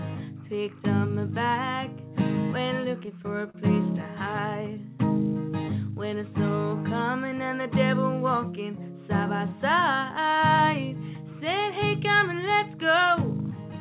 picked up my bag when looking for a place to hide. When I saw Carmen and the devil walking side by side, said, Hey, come and let's go,